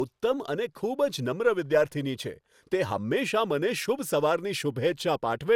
ઉત્તમ અને ખૂબ જ નમ્ર વિદ્યાર્થીની છે. તે હંમેશાં મને શુભ સવારની શુભેચ્છા પાઠવે